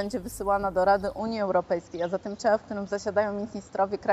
będzie wysyłana do Rady Unii Europejskiej, a zatem ciała, w którym zasiadają ministrowie krajów